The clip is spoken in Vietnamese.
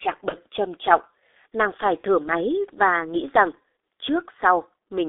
trạng bệnh trầm trọng, nàng phải thở máy và nghĩ rằng trước sau mình